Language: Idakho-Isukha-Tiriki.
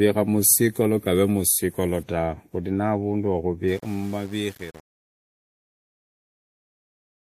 msigolo gave msigolo tawe kuri na avundi mmarimro uvukula mangondo